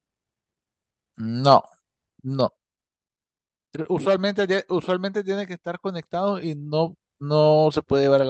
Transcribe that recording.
No, no. Usualmente, tie- usualmente tiene que estar conectado y no, no se puede llevar a